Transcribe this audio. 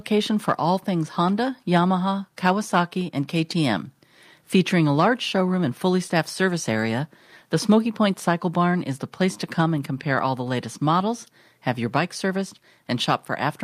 location for all things Honda, Yamaha, Kawasaki, and KTM. Featuring a large showroom and fully staffed service area, the Smoky Point Cycle Barn is the place to come and compare all the latest models, have your bike serviced, and shop for